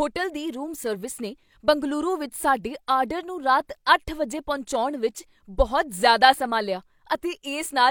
hotel ਦੀ room service ਨੇ ਬੰਗਲੁਰੂ ਵਿੱਚ ਸਾਡੇ ਆਰਡਰ ਨੂੰ ਰਾਤ ਅੱਠ ਵਜੇ ਪਹੁੰਚਾਉਣ ਵਿੱਚ ਬਹੁਤ ਜ਼ਿਆਦਾ ਸਮਾਂ ਲਿਆ ਅਤੇ ਇਸ ਨਾਲ